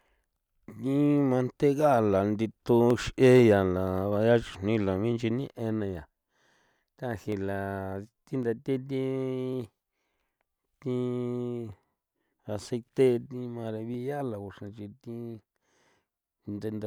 ni mantegala nthithu x'e ya la baya xranila minchi ni'e naya tagila thi ndathee thi thi aceite ni maravilla la o xra nch'i thi ndendathe'e